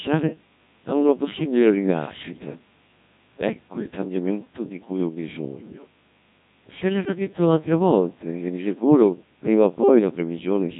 pensare a una possibile rinascita, Ecco il cambiamento di cui ho bisogno. Se l'era detto altre volte e di sicuro prima o poi la previsione si